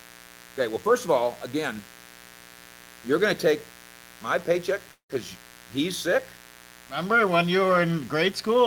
Okay. Well, first of all, again, you're going to take my paycheck because he's sick. Remember when you were in grade school